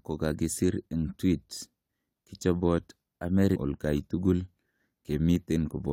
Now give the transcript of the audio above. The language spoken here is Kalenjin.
kokagisir en Tweet: kichopot Ameriga olkai tugul , kimiten